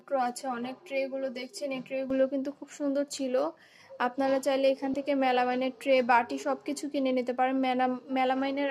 আছে অনেক ট্রেগুলো দেখছেন এই ট্রেগুলো কিন্তু খুব সুন্দর ছিল আপনারা চাইলে এখান থেকে মেলামাইনের ট্রে বাটি সব কিছু কিনে নিতে পারেন মেলা মেলামাইনের